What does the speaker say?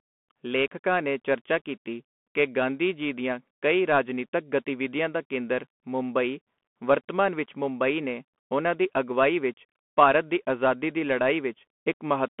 ਲੇਖਕਾਂ ਨੇ ਚਰਚਾ ਕੀਤੀ ਕਿ ਗਾਂਧੀ ਜੀ ਦੀਆਂ ਕਈ ਰਾਜਨੀਤਕ ਗਤੀਵਿਧੀਆਂ ਦਾ ਕੇਂਦਰ ਮੁੰਬਈ, ਵਰਤਮਾਨ ਵਿੱਚ ਮੁੰਬਈ ਨੇ ਉਨ੍ਹਾਂ ਦੀ ਅਗਵਾਈ ਵਿੱਚ ਭਾਰਤ ਦੀ ਅਜਾਦੀ ਦੀ ਲੜਾਈ ਵਿੱਚ ਇੱਕ ਮਹੱਤਵਪੂਰਣ